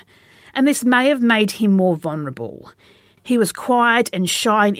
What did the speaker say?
and this may have made him more vulnerable. He was quiet and shy and